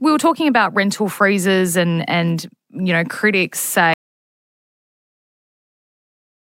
we were talking about rental freezes and and you know, critics say